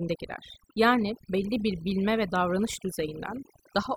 girer. Yani belli bir bilme ve davranış düzeyinden daha